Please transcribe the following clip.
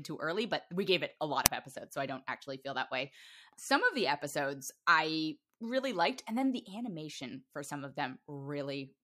too early? But we gave it a lot of episodes, so I don't actually feel that way. Some of the episodes I really liked. And then the animation for some of them really